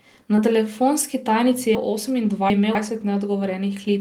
Na telefonski tajnici je imel osemindvajset neodgovorjenih